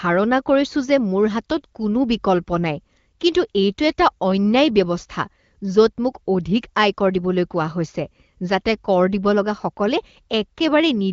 ধাৰণা কৰিছোঁ যে মোৰ হাতত কোনো বিকল্প নাই, কিন্তু এইটো এটা অন্যায় ব্যৱস্থা য'ত মোক অধিক আয়কৰ দিবলৈ কোৱা হৈছে যাতে কৰ দিব লগাসকলে একেবাৰেই